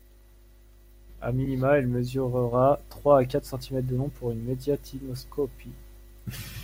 À minima, elle mesurera trois à quatre centimètres de long pour une médiastinoscopie.